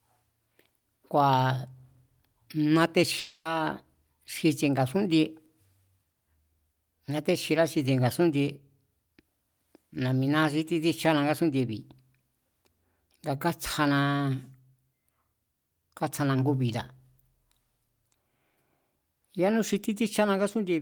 ngua̱ nátéchjirá xi tsi̱e̱ nga̱súndie, nátéchjirá xi tsi̱e̱ nga̱súndie. Na̱'mina xí títsíjchána ngásún'ndiebi̱, nga kátsjana ngú bida̱, yánú xi títsíjchána ngásún'ndiebi̱,